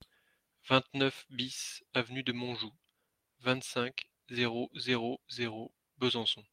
vingt-neuf BIS avenue de Montjoux, vingt-cinq, zéro zéro zéro, Besançon